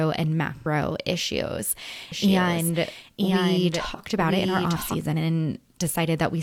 and macro issues. And we talked about it in our off season and decided that we